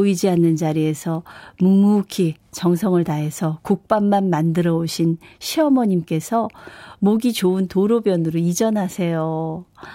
보이지 않는 자리에서 묵묵히 정성을 다해서 국밥만 만들어 오신 시어머님께서 목이 좋은 도로변으로 이전하세요.